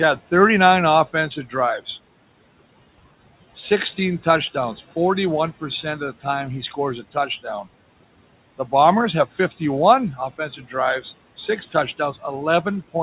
had 39 offensive drives 16 touchdowns, 41% of the time he scores a touchdown. The Bombers have 51 offensive drives, six touchdowns,